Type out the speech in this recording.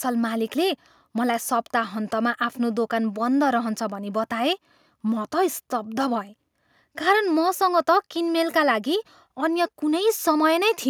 पसल मालिकले मलाई सप्ताहन्तमा आफ्नो दोकान बन्द रहन्छ भनी बताए, म त स्तब्ध भएँ। कारण मसँग त किनमेलका लागि अन्य कुनै समय नै